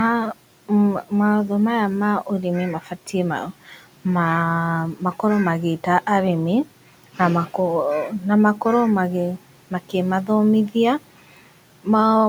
Mawatho maya ma ũrĩmi mabatiĩ makorwo magĩĩta arĩmi, na makorwo makĩmathomithia